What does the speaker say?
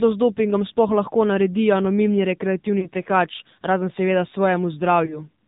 z dopingom sploh lahko naredi anonimni rekreativni tekač, razen seveda svojemu zdravju?